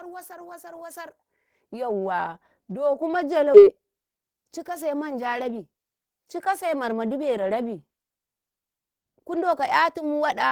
wasar-wasar wasar-wasar yauwa do kuma jalof kunye ci kase manjarabi cikase marma dibero rabi, kodoka 'yatim waɗa